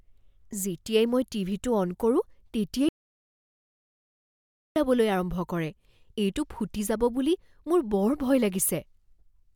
যেতিয়াই মই টিভিটো অন কৰো তেতিয়াই ওলাবলৈ আৰম্ভ কৰে। এইটো ফুটি যাব বুলি মোৰ বৰ ভয় লাগিছে।